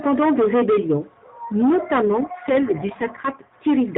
cependant des rébellions, notamment celle du satrape